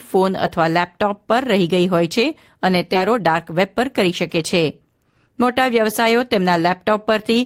phone અથવા laptop પર રહી ગઈ હોય છે અને ગુનેગારો ડાર્ક વેબ પર કરી શકે છે મોટા વ્યવસાયો તેમના લેપટોપ પરથી